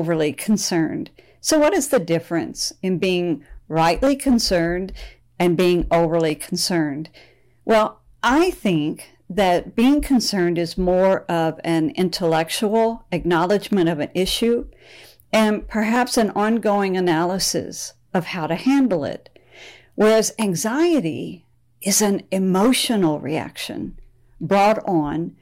overly concerned. So, what is the difference in being rightly concerned and being overly concerned. Well, I think that being concerned is more of an intellectual acknowledgement of an issue and perhaps an ongoing analysis of how to handle it. Whereas anxiety is an emotional reaction brought on